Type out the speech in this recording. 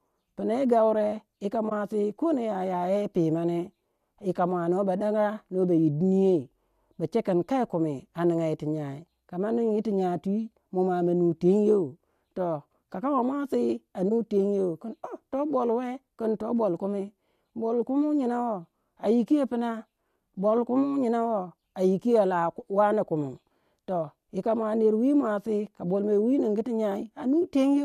Pina yi gaure yika muasi kana na ya yi pima ne yika muasi noh ba dong noh bo yi dinyei. Ba che kin ai kumi a ninga yir ti nyai kama ningi ti nyai twi mo mua ma nu tengyou, to kakamo muasi a nu tengyo. Kin ooh toh bol we? kin toh bol kumi. Bol kumi wu nyina woh a yikiyo puna, bol kumi wu nyina woh a yikayo a lah wane kumi. Toh yika mua nerwi muasi ka bolyo wi ka ningu tu nyai, a nu tengyou.